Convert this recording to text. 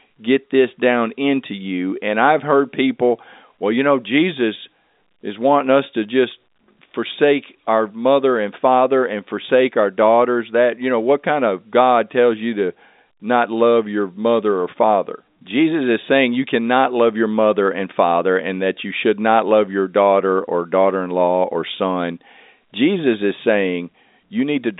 get this down into you. And I've heard people, well, you know, Jesus is wanting us to just forsake our mother and father and forsake our daughters that you know what kind of god tells you to not love your mother or father jesus is saying you cannot love your mother and father and that you should not love your daughter or daughter-in-law or son jesus is saying you need to